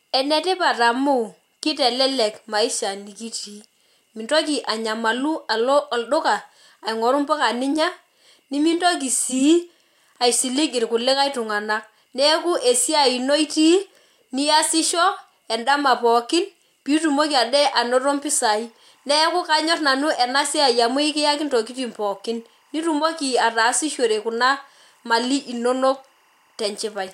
Enetipat amu, kitelelek maisha nikitii. Mintoki anyamalu alo olduka aing'oru mpuka ninya, nimitoki si aisilig irkulikae tung'anak. Neeku esiai ino itii, niasisho edama pookin, pitumoki ade anoto mpisai. Neeku kanyor nanu enasiai amu ekiyaki ntokiting pookin. Pitumoki ataasishore kuna mali inonok tenchipae.